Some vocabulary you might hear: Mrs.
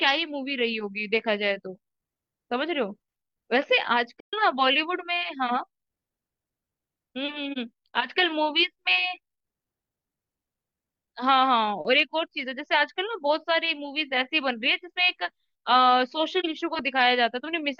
क्या ही मूवी रही होगी देखा जाए तो समझ रहे हो वैसे आजकल ना बॉलीवुड में हाँ हम्म हम्म हम्म, आजकल मूवीज में हाँ हाँ और एक और चीज है जैसे आजकल ना बहुत सारी मूवीज ऐसी बन रही है जिसमें एक सोशल इशू को दिखाया जाता है तुमने मिसेस